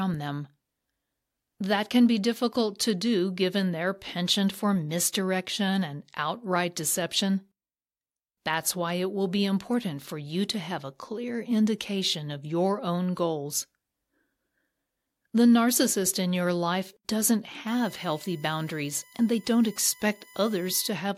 them. That can be difficult to do given their penchant for misdirection and outright deception. That's why it will be important for you to have a clear indication of your own goals. The narcissist in your life doesn't have healthy boundaries, and they don't expect others to have